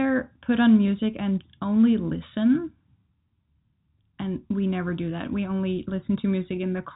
either put on music and only listen. And we never do that. We only listen to music in the